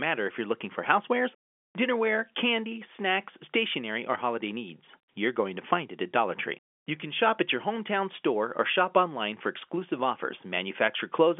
matter if you're looking for housewares, dinnerware, candy, snacks, stationery, or holiday needs. You're going to find it at Dollar Tree. You can shop at your hometown store or shop online for exclusive offers, manufacture closeouts,